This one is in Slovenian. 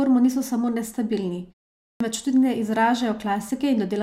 niso samo nestabilni, temveč tudi ne izražajo klasike in